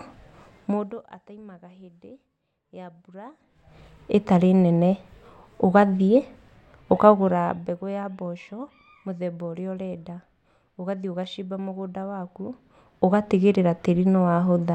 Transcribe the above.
mũndũ ataimaga hĩndĩ ya mbura ĩtarĩ nene. Ũgathiĩ ũkagũra mbegũ ya mboco mũthemba ũrĩa ũrenda. Ũgathiĩ ũgacimba mũgũnda waku ũgatigĩrĩra tĩri nĩwahũtha.